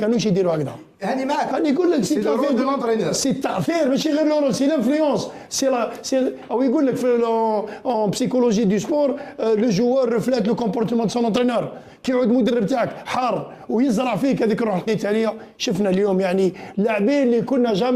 كانوش يديروا هكذا هاني معاك راني نقول لك سي الرول دو لونترينور سي التاثير ماشي غير لو رول سي لانفلونس سي لا سي او يقول لك في اون بسيكولوجي دو سبور لو جوار ريفلات لو كومبورتمون دو سون انترينور كي يعود المدرب تاعك حار ويزرع فيك هذيك الروح القتاليه شفنا اليوم يعني لاعبين اللي كنا جامي